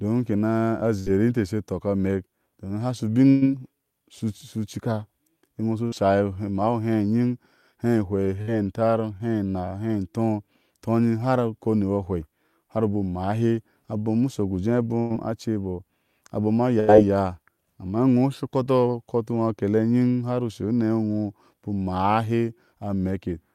domin ke na zheri inte ke she tɔk amɛk domin a haŋa a shui ubin shi u cika, iŋo ushu shai, uhén unyiŋ u hé ahwɛi, ahé atar, a hé anaa, ahé ató utoŋyiŋ har ukou ni yo hwɛi, har ubu maahe, u shok u jé abɔɔlm aacɛbɔɔ abɔɔm a yaiiyaa, amma iŋo ushi ukɔtɔ har akele anyiŋ, har ushe u nɛhi iŋo uba u maa hɛ amɛk e